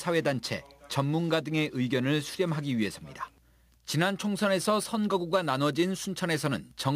시민사회단체, 전문가 등의 의견을 수렴하기 위해서입니다. 지난 총선에서 선거구가 나눠진 순천에서는